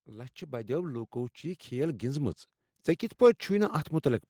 لچِھہ بدیو لوکو چھ یہ کھیل گنٛزمٕژ۔ ژے کِتھ پٲٹھۍ چھُے نہٕ اتھ متعلق